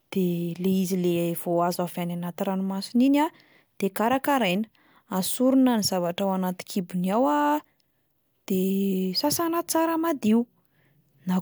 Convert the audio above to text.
de le izy le vao azo avy anaty ranomasina iny a, de karakaraina, asorina ny zavatra ao anaty kibony ao a, de sasana tsara madio, na